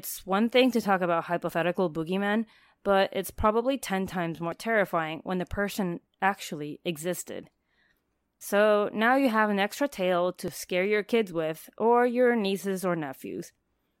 it's one thing to talk about hypothetical boogeymen, but it's probably 10 times more terrifying when the person actually existed. So now you have an extra tale to scare your kids with, or your nieces or nephews